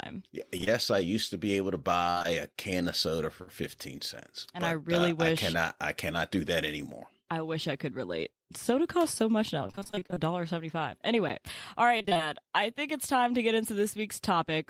Yes, I used to be able to buy a can of soda for 15 cents, and I really uh, wish I cannot I cannot do that anymore. I wish I could relate. Soda costs so much now. It costs like a dollar seventy-five. Anyway, all right, Dad. I think it's time to get into this week's topic.